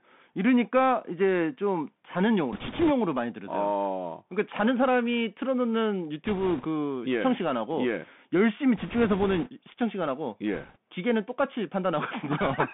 이러니까 이제 좀 자는 용으로, 취침용으로 많이 들으세요. 아. 그러니까 자는 사람이 틀어놓는 유튜브 그 예. 시청 시간하고 예. 열심히 집중해서 보는 시청 시간하고 예. 기계는 똑같이 판단하거든요.